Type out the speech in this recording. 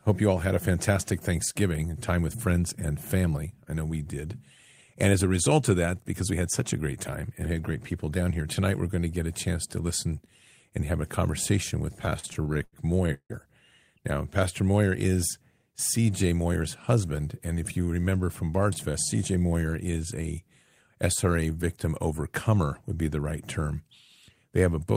Hope you all had a fantastic Thanksgiving and time with friends and family. I know we did. And as a result of that, because we had such a great time and had great people down here, tonight we're going to get a chance to listen and have a conversation with Pastor Rick Moyer. Now, Pastor Moyer is CJ Moyer's husband. And if you remember from Bard's Fest, CJ Moyer is a SRA victim overcomer, would be the right term. They have a book